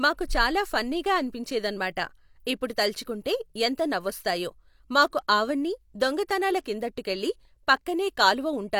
మాకు చాలా ఫన్నీగా అనిపించేదన్మాట. ఇప్పుడు తల్చుకుంటే ఎంత నవ్వొస్తాయో. మాకు ఆవన్ని దొంగతనాల కిందట్టుకెళ్ళి పక్కనే కాలువ